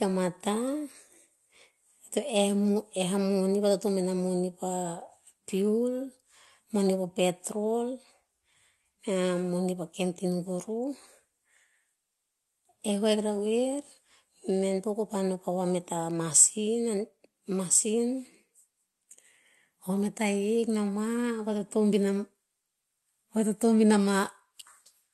ama tah, to eh a moni ama mo'eh a moni, vatotobin a moni pa piul, moni pa petrol mea moni pa canteen kuruh. Eh vahik rah oer, menpo ko pa vanoh wapa vamet a masin, masin. Wamet ahik noma vatotobin ama- vatotobin ama